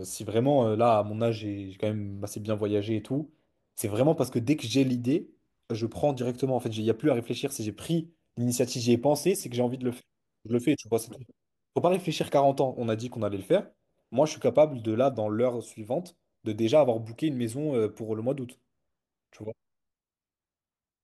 si vraiment euh, là, à mon âge, j'ai j'ai quand même assez bien voyagé et tout, c'est vraiment parce que dès que j'ai l'idée, je prends directement. En fait, il n'y a plus à réfléchir. Si j'ai pris l'initiative, j'y ai pensé, c'est que j'ai envie de le faire. Je le fais, tu vois, c'est tout. Faut pas réfléchir 40 ans. On a dit qu'on allait le faire. Moi, je suis capable de là, dans l'heure suivante, de déjà avoir booké une maison euh, pour le mois d'août. Tu vois.